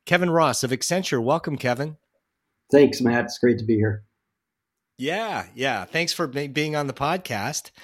Kevin Ross of Accenture. Welcome, Kevin. Thanks, Matt. It's great to be here. Yeah, yeah. Thanks for being on the podcast.